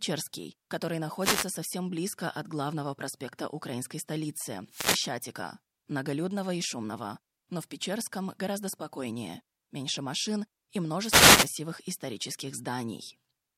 Печерский, который находится совсем близко от главного проспекта украинской столицы, Крещатика, многолюдного и шумного. Но в Печерском гораздо спокойнее, меньше машин и множество красивых исторических зданий.